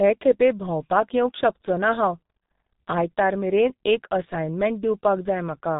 हे खेपे भोंवपाक येवंक शकचो ना हांव. आयतार मेरेन एक असायनमँट दिवपाक जाय म्हाका.